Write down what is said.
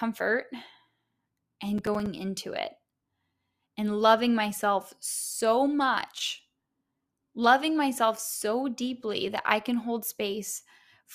discomfort and going into it and loving myself so much, loving myself so deeply that I can hold space